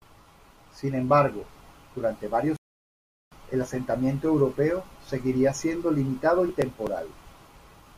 Sin embargo, durante varios el asentamiento europeo seguiría siendo limitado y temporal.